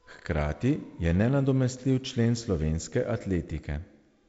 Hkrati je nenadomestljiv člen slovenske atletike.